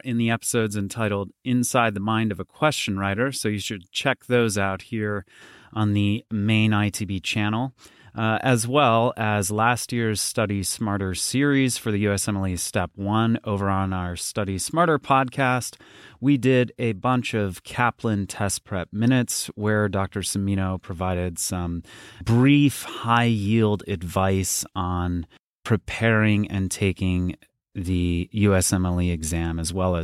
in the episodes entitled Inside the Mind of a Question Writer, so you should check those out here on the main ITB channel uh, as well as last year's Study Smarter series for the USMLE Step 1 over on our Study Smarter podcast. We did a bunch of Kaplan test prep minutes where Dr. Cimino provided some brief high yield advice on preparing and taking the USMLE exam as well as